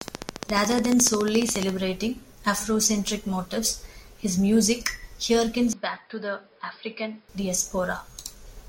Rather than solely celebrating Afrocentric motifs, his music hearkens back to the African diaspora.